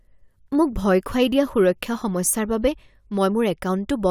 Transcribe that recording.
মোক ভয় খুৱাই দিয়া সুৰক্ষা সমস্যাৰ বাবে মই মোৰ একাউণ্টটো